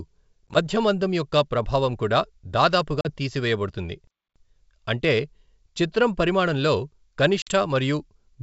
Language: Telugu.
మధ్య మందం యొక్క ప్రభావం కూడా దాదాపుగా తీసివేయబడుతుంది, అంటే చిత్రం పరిమాణంలో కనిష్ట మరియు